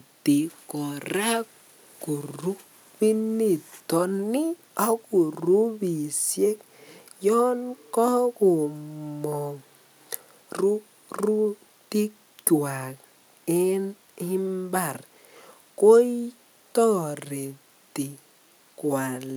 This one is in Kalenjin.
kora kurubiniton ak kurubishek yoon kokomong rurutikwak en mbar ko toreti kwalda